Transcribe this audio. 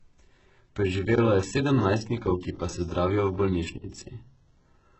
Preživelo je sedem najstnikov, ki pa se zdravijo v bolnišnici.